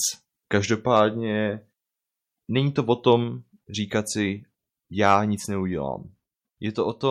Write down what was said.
Každopádně není to o tom říkat si, já nic neudělám. Je to o